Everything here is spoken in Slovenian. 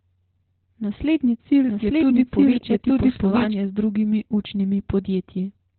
Naslednji cilj je tudi povečati poslovanje z drugimi učnimi podjetji.